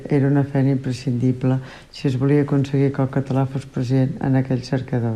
era una feina imprescindible si es volia aconseguir que el català fos present en aquells cercadors.